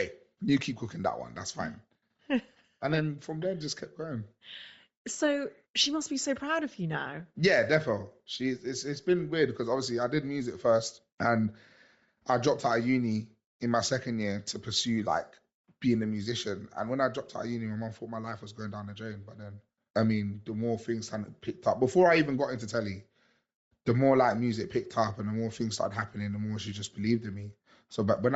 you keep cooking that one. That's fine. and then from there, just kept going. So she must be so proud of you now. Yeah, defo. She it's it's been weird because obviously I did music first, and I dropped out of uni in my second year to pursue like being a musician. And when I dropped out of uni, my mom thought my life was going down the drain. But then, I mean, the more things of picked up before I even got into telly, the more like music picked up and the more things started happening, the more she just believed in me. So, but when